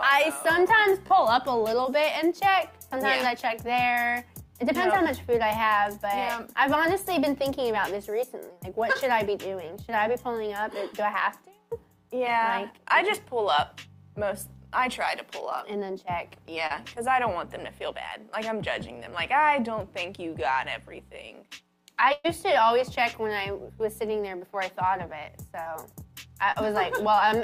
I sometimes pull up a little bit and check. Sometimes yeah. I check there. It depends yeah. how much food I have, but yeah. I've honestly been thinking about this recently. Like, what should I be doing? Should I be pulling up? Do I have to? Yeah. Like, I just pull up most I try to pull up. And then check. Yeah, because I don't want them to feel bad. Like I'm judging them. Like I don't think you got everything. I used to always check when I was sitting there before I thought of it. So I was like, well, I'm,